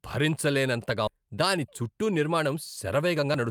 భరించలేనంతగా దాని చుట్టూ నిర్మాణం శరవేగంగా